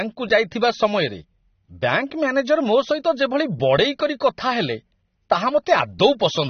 ବ୍ୟାଙ୍କକୁ ଯାଇଥିବା ସମୟରେ, ବ୍ୟାଙ୍କ ମ୍ୟାନେଜର ମୋ ସହିତ ଯେଭଳି ବଡ଼େଇ କରି କଥା ହେଲେ, ତାହା ମୋତେ ଆଦୌ ପସନ୍ଦ